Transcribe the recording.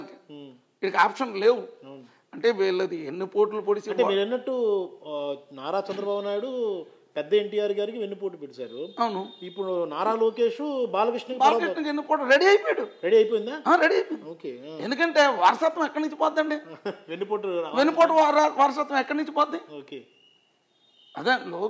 వీడికి ఆప్షన్ లేవు అంటే వీళ్ళది ఎన్ని పోట్లు పొడిచి అన్నట్టు నారా చంద్రబాబు నాయుడు పెద్ద ఎన్టీఆర్ గారికి వెన్నుపోటు పిలిచారు అవును ఇప్పుడు నారా లోకేష్ బాలకృష్ణ బాలకృష్ణ వెన్నుపోటు రెడీ అయిపోయాడు రెడీ అయిపోయిందా రెడీ అయిపోయింది ఎందుకంటే వారసత్వం ఎక్కడి నుంచి పోద్దండి వెన్నుపోటు వెన్నుపోటు వారసత్వం ఎక్కడి నుంచి పోద్ది ఓకే అదే